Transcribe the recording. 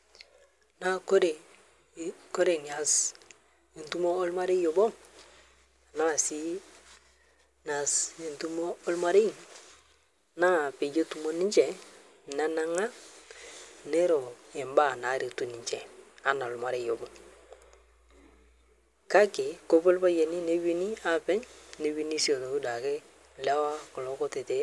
Naa kore, kore neas ntumo olmarei oboo anaa sii neas ntumoo olmarei naa peyie etumo ninshe nenang'a neiro embaa naretu ninshe ana elmarei oboo kakee kopuo lpayeni newenii aapeny newenii sii otoki duake lewa kuloo kutitii